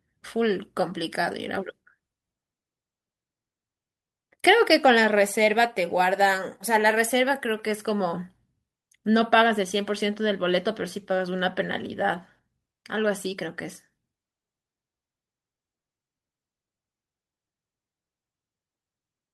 full complicado ir a Europa. Creo que con la reserva te guardan, o sea, la reserva creo que es como, no pagas el 100% del boleto, pero sí pagas una penalidad. Algo así creo que es.